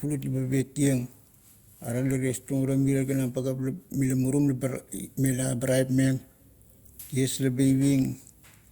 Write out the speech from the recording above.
fufulut laba betieng, are la tiestung ara mirie ganam pagap mila murum labar mela bar aipmeng, ties laba iving,